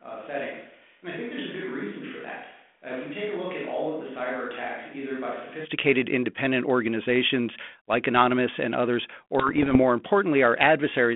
uh, settings. And I think there's a good reason for that. If we take a look at all of the cyber attacks, either by sophisticated independent organizations like Anonymous and others, or even more importantly, our adversaries